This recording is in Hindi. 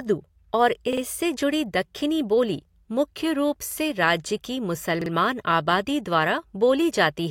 उर्दू और इससे जुड़ी दक्खिनी बोली मुख्य रूप से राज्य की मुसलमान आबादी द्वारा बोली जाती